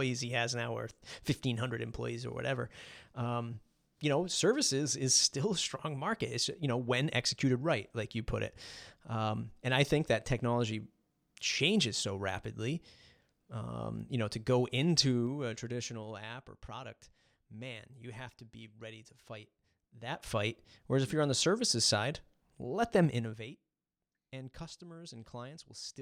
he has now, or 1,500 employees or whatever. Um, you know, services is still a strong market. It's, you know, when executed right, like you put it. Um, and I think that technology changes so rapidly. Um, you know, to go into a traditional app or product, man, you have to be ready to fight that fight. Whereas if you're on the services side, let them innovate, and customers and clients will still